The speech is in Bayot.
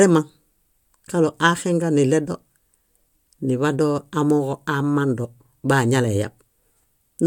kueremaŋ kaɭo aaxenga niɭedo niḃado amooġo aamando baañaleyab.